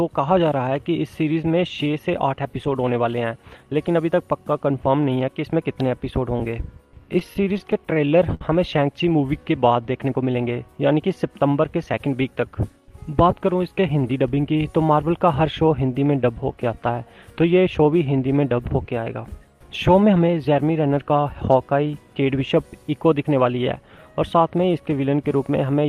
तो कहा जा रहा है कि इस सीरीज़ में छः से आठ एपिसोड होने वाले हैं लेकिन अभी तक पक्का कन्फर्म नहीं है कि इसमें कितने एपिसोड होंगे इस सीरीज़ के ट्रेलर हमें शेंगची मूवी के बाद देखने को मिलेंगे यानी कि सितंबर के सेकंड वीक तक बात करूँ इसके हिंदी डबिंग की तो मार्वल का हर शो हिंदी में डब होके आता है तो ये शो भी हिंदी में डब होके आएगा शो में हमें जैरमी रनर का हॉकाई केड बिशप इको दिखने वाली है और साथ में इसके विलन के रूप में हमें